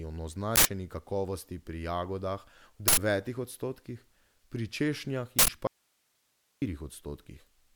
in označeni kakovosti pri jagodah v devetih odstotkih, pri češnjah in štirih odstotkih.